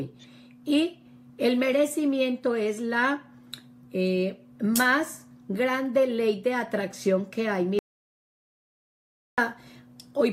Y el merecimiento es la eh, más grande ley de atracción que hay. Miren hasta hoy